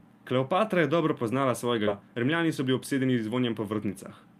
Kleopatra je dobro poznala svojega Rimljani so bili obsedeni z vonjem po vrtnicah.